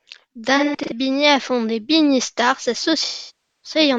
Dante Bini a fondé Binistar, sa société conseil en